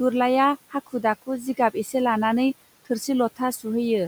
दुरलाया हाखु दाखु जिगाब एसे लानानै थोरसि लथा सुहैयो